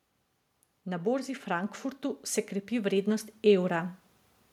Na borzi v Frankfurtu se krepi vrednost evra.